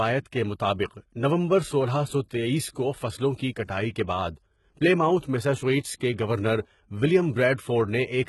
روایت کے مطابق نومبر سولہ سو تٮٔیس کو فصلوں کی کٹائی کے بعد پلےمؤتھ میساچوٹیس کے گورنر ولیم بریڈفورڈ نے ایک